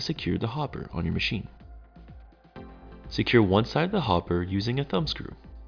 secure the hopper on your machine. Secure one side of the hopper using a thumb screw.